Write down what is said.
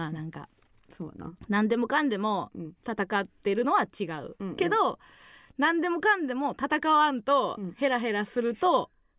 ななんかそうな何でもかんでも戦ってるのは違う、うん、けど何でもかんでも戦わんとヘラヘラすると